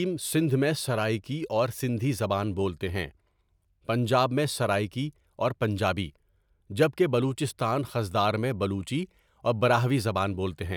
سندھ میں سرائکی اور سندھی زبان بولتے ہیں، پنجاب میں سرائکی اور پنجابی، جبکہ بلوچستان خضدار میں بلوچی اور براہوی زبان بولتے ہیں.